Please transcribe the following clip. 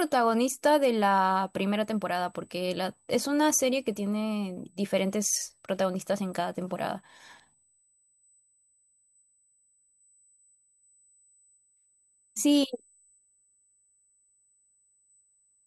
protagonista de la primera temporada, porque la, es una serie que tiene diferentes protagonistas en cada temporada. Sí,